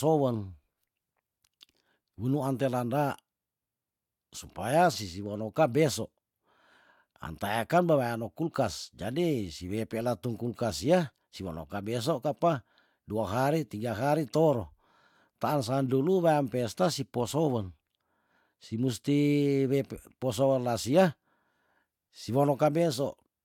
posoen wunuan tela nda supaya si si wonokat beso anteaken be weano kulkas jadi sei wia pe letung kulkas sia si wonoka beso ka apa dua hari tiga hari toro taan sa dulu weam pesta si posowen si musti we pe poso laasia si wono ka beso